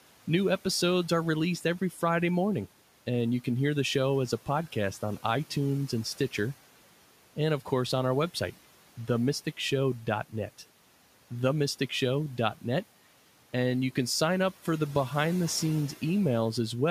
New episodes are released every Friday morning, and you can hear the show as a podcast on iTunes and Stitcher, and of course on our website, themysticshow.net. Themysticshow.net. And you can sign up for the behind the scenes emails as